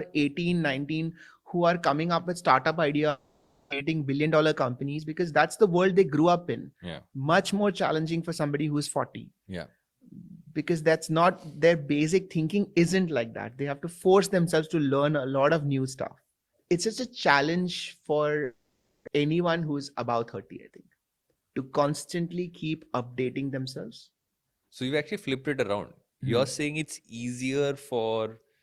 18 19 who are coming up with startup ideas creating billion dollar companies because that's the world they grew up in yeah much more challenging for somebody who's 40 yeah because that's not their basic thinking isn't like that they have to force themselves to learn a lot of new stuff it's just a challenge for anyone who's about 30 i think to constantly keep updating themselves so you've actually flipped it around Mm. You're hmm. saying it's easier for